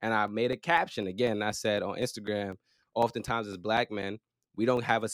And I made a caption again. I said on Instagram, oftentimes as black men, we don't have a